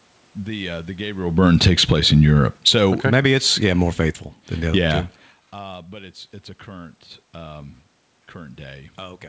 the uh, the Gabriel Byrne takes place in Europe, so okay. maybe it's yeah more faithful than the other yeah, uh, but it's it's a current um, current day. Oh, okay,